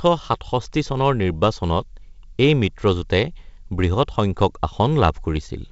১৯৬৭ চনৰ নিৰ্বাচনত এই মিত্ৰজোঁটে বৃহৎ সংখ্যক আসন লাভ কৰিছিল।